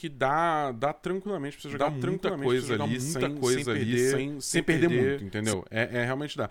dá, dá tranquilamente pra você jogar muita coisa ali sem, sem perder sem perder muito, entendeu? É, é realmente dá.